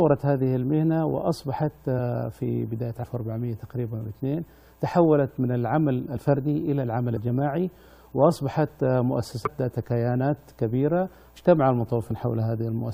هذه المهنة وأصبحت في بداية 1400 تقريبا والاثنين تحولت من العمل الفردي إلى العمل الجماعي وأصبحت مؤسسات ذات كيانات كبيرة اجتمع المطوفين حول هذه